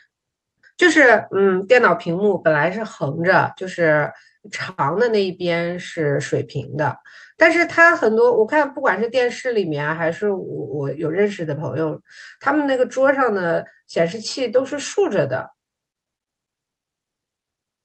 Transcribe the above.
就是嗯，电脑屏幕本来是横着，就是长的那一边是水平的，但是它很多我看不管是电视里面啊还是我我有认识的朋友，他们那个桌上的显示器都是竖着的，